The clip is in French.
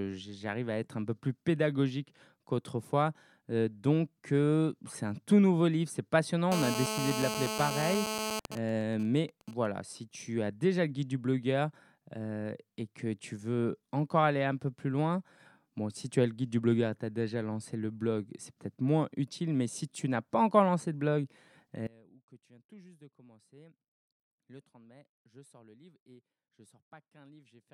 j'arrive à être un peu plus pédagogique qu'autrefois. Euh, donc, euh, c'est un tout nouveau livre, c'est passionnant, on a décidé de l'appeler pareil. Euh, mais voilà, si tu as déjà le guide du blogueur et que tu veux encore aller un peu plus loin, bon, si tu as le guide du blogueur, tu as déjà lancé le blog, c'est peut-être moins utile, mais si tu n'as pas encore lancé de blog ou que tu viens tout juste de commencer, le 30 mai, je sors le livre et je sors pas qu'un livre, je vais faire